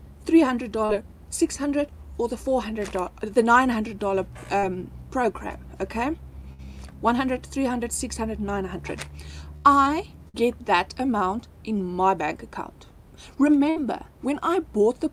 $300 600 or the $400 the $900 um, program okay 100 300 600 900 I get that amount in my bank account. Remember, when I bought the